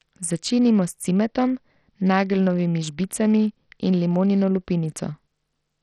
Začinimo s cimetom, nageljnovimi žbicami in limonino lupinico.